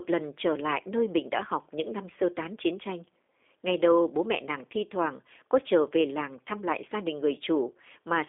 một lần trở lại nơi mình đã học những năm sơ tán chiến tranh. Ngày đầu bố mẹ nàng thi thoảng có trở về làng thăm lại gia đình người chủ mà